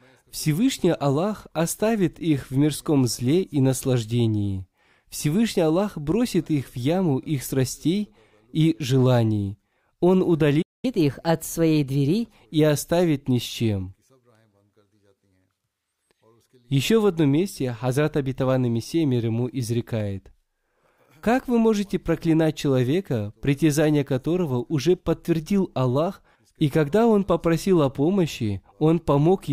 Всевышний Аллах оставит их в мирском зле и наслаждении. Всевышний Аллах бросит их в яму их страстей и желаний. Он удалит их от своей двери и оставит ни с чем. Еще в одном месте Хазрат Обетованный Мессия мир ему изрекает. Как вы можете проклинать человека, притязание которого уже подтвердил Аллах, и когда он попросил о помощи, он помог